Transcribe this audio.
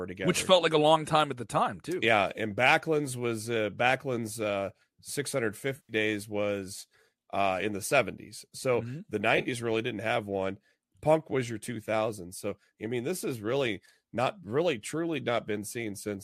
were together, which felt like a long time at the time too. Yeah, and Backlund's was uh, Backlund's uh, 650 days was uh, in the 70s, so mm-hmm. the 90s really didn't have one. Punk was your 2000, so I mean this is really not really truly not been seen since